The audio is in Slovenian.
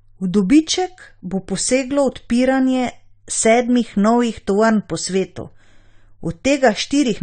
V dobiček bo poseglo odpiranje sedmih novih tovarn po svetu, od tega štirih